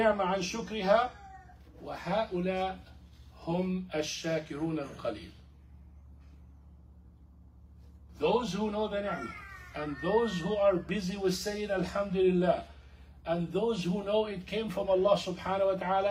عن شكرها وهؤلاء هم الشاكرون القليل Those who know the ni'mah And those who are busy with saying Alhamdulillah, and those who know it came from Allah subhanahu wa ta'ala,